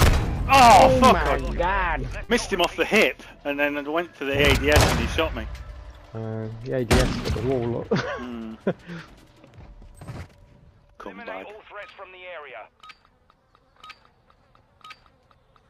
Oh, oh fuck! my god! I missed him off the hip, and then I went for the ADS and he shot me. Uh, the ADS got the wall up. mm. Come back.